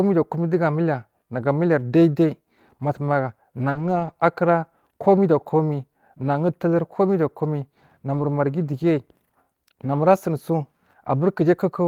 komai da komai duga ahuri ga miliya naga a miliri dai mai matuma nagun akura komai da komai nagu pliliri komai da komai namur margi elegiye aburi kujai kuku